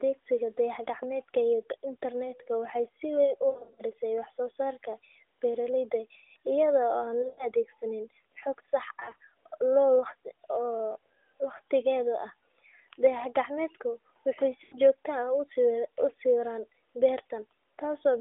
isticmaalka dayax-gacmeedyada iyo internet-ka waxay si weyn u kordhisaa wax-soo-saarka beeraleyda. Iyadoo la adeegsanayo sawirrada iyo xogta dayax-gacmeedka, beeraleydu waxay heli karaan macluumaad sax ah oo ku saabsan xaaladda dhulka, sida